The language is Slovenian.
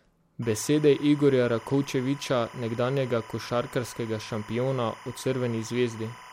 Besede Igorja Rakočevića, nekdanjega košarkarskega šampiona, o Crveni zvezdi.